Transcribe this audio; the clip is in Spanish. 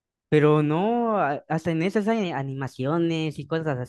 Pero no, a- hasta en esas hay animaciones y cosas